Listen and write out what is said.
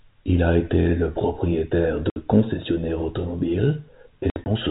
Il a été le propriétaire de concessionnaire automobile et sponsor